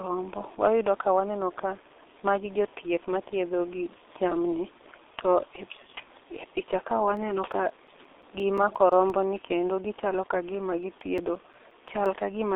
rombo. Wayudo ka waneno ka magi jothieth mathiedho gig jamni. To e epichaka waneno ka gimako romboni kendo gichalo kagima githiedho chal kagima